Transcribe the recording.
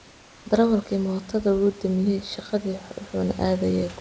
Darawalkii mootada wuu dhameeyay shaqadii wuxuuna aadayaa